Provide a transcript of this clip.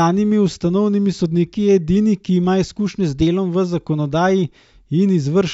sedanjimi ustavnimi sodniki je edini, ki ima izkušnje z delom v zakonodajni in izvršni